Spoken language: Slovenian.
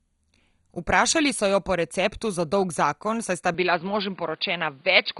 Vprašali so jo po receptu za dolg zakon, saj sta bila z možem poročena več